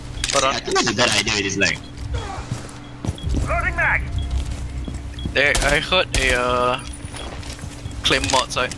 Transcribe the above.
It was a bad idea with his leg. Loading mag. There, I heard a uh, claymore outside.